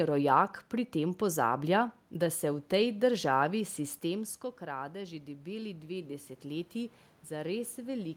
rojak pri tem pozablja, da se v tej državi sistemsko krade že debeli dve desetletji za res velike